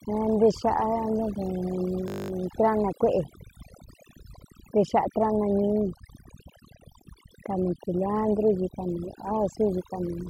nté xaꞌa trána kuéꞌe nté xāꞌa trána ñɨɨ kanuu cūlandrú ci kanuu asúɨ